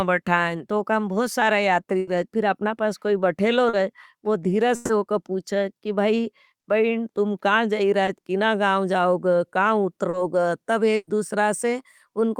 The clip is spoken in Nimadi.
बठाएं तो काम भोग सारा यात्री रहें। फ़ाई अपना पास कोई बठलो रहे वो धीरेस ओखा पुच्चे की भाई बहिन तुम कहा जाइयो कीना गांव जैगो कहा उतरोगे। तब एक दूसर से उनको